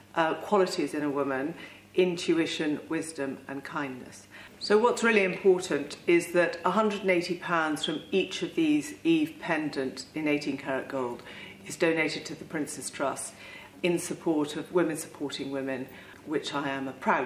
uh, qualities in a woman, intuition, wisdom and kindness. So what's really important is that 180 pounds from each of these Eve pendant in 18 karat gold is donated to the Prince's Trust. in support of women supporting women, which I am a proud